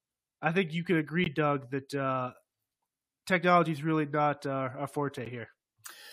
I think you can agree, Doug, that uh, technology is really not uh, our forte here.